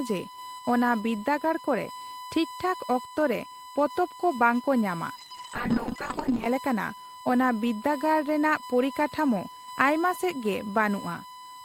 ᱡᱮ, ᱚᱱᱟ ᱵᱤᱫᱽᱫᱟᱹᱜᱟᱲ ᱠᱚᱨᱮ ᱴᱷᱤᱠᱼᱴᱷᱟᱠ ᱚᱠᱛᱚ ᱨᱮ ᱯᱚᱛᱚᱵ ᱠᱚ ᱵᱚᱝᱠᱚ ᱧᱟᱢᱟ᱾ ᱟᱨ ᱱᱚᱝᱠᱟ ᱦᱚᱸ ᱧᱮᱞᱟᱠᱟᱱᱟ ᱚᱱᱟ ᱵᱤᱫᱽᱫᱟᱹᱜᱟᱲ ᱨᱮᱱᱟᱜ ᱯᱚᱨᱤᱠᱟᱴᱷᱟᱢᱳ ᱟᱭᱢᱟ ᱥᱮᱡ ᱜᱮ ᱵᱟ.ᱱᱩᱜᱼᱟ᱾